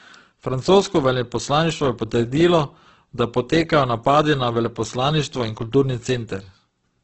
Francosko veleposlaništvo je potrdilo, da potekajo napadi na veleposlaništvo in kulturni center.